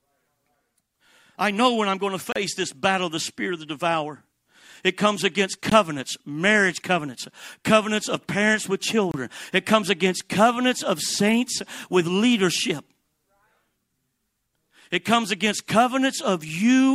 I know when I'm going to face this battle, the spirit of the devourer. It comes against covenants, marriage covenants, covenants of parents with children. It comes against covenants of saints with leadership. It comes against covenants of you